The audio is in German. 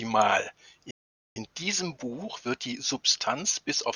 mal, in diesem Buch wird die Substanz bis aufs